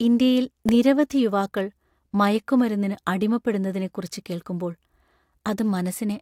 ഇന്ത്യയിൽ നിരവധി യുവാക്കൾ മയക്കുമരുന്നിന് അടിമപ്പെടുന്നതിനെക്കുറിച്ച് കേൾക്കുമ്പോൾ അത് മനസ്സിനെ